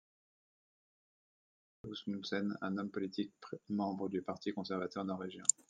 Osmundsen, un homme politique membre du parti conservateur norvégien.